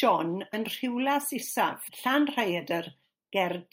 John yn Rhiwlas Isaf, Llanrhaeadr, ger